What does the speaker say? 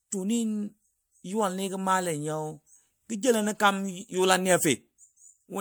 jʊni yuwal ni gə maale nyi yau. gə jela nə kaam yʊlan a fe